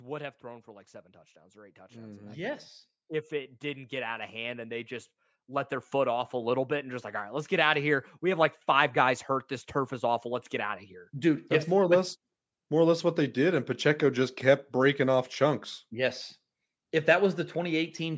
would have thrown for like seven touchdowns or eight touchdowns. Mm-hmm. Yes. If it didn't get out of hand and they just let their foot off a little bit and just like, all right, let's get out of here. We have like five guys hurt. This turf is awful. Let's get out of here. Dude, It's if, more or less more or less what they did, and Pacheco just kept breaking off chunks. Yes. If that was the 2018